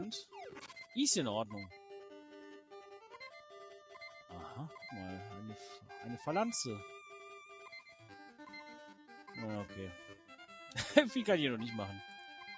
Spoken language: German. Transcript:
Ist in Ordnung. Aha, guck mal. Eine, eine Phalanze. Ah, okay. Viel kann ich hier noch nicht machen.